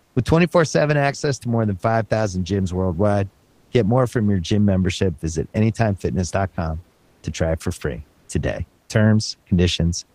With 24 7 access to more than 5,000 gyms worldwide, get more from your gym membership. Visit anytimefitness.com to try it for free today. Terms, conditions,